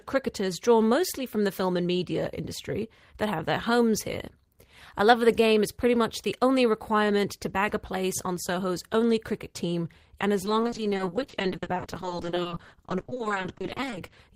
cricketers drawn mostly from the film and media industry that have their homes here. A love of the game is pretty much the only requirement to bag a place on Soho's only cricket team, and as long as you know which end of the bat to hold and are an all round good egg,